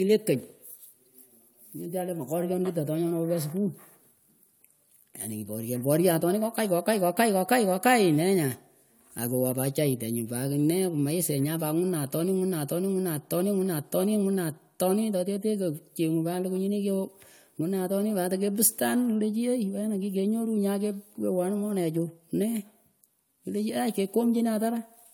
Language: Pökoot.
kile kany nyo tyolah le makor ya atah tonyona hawess skull yani kiporyah poryan atonih kokay kokay kokay kokay neenyah akuwah pat acheghtanyih pat nee maishenyan pat ngunah atonih nyunah atonih ngunah atonih ngunah atonih pat kepistanin klah chin ei wenah kenyorunyah nyakeh wewanih monechuh nee klah ei kekom chinah atarah